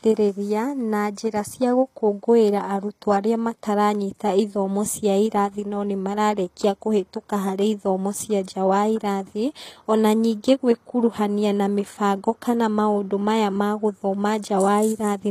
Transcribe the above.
na njĩra cia gũkũngũĩra arutwo arĩa mataranyita ithomo cia irathi no nĩ mararĩkĩa kũhĩtũka harĩ ithomo cia nja wa irathi,o na ningĩ gũĩkuruhania na mĩbango kana maũndũ maya ma gũthoma nja wa irathi